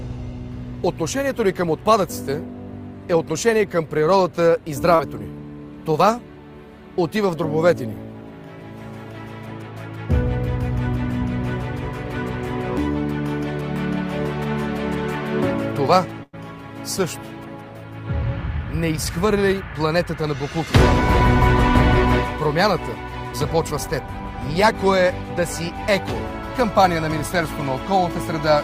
Отношението ни към отпадъците е отношение към природата и здравето ни. Това отива в дробовете ни. Това също. Не изхвърляй планетата на Бокук. Промяната започва с теб. Яко е да си еко. Кампания на Министерството на околната среда